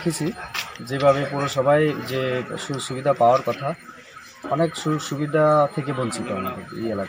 দেখেছি যেভাবে পুরসভায় যে সুবিধা পাওয়ার কথা অনেক সুবিধা থেকে বঞ্চিত আমাদের এই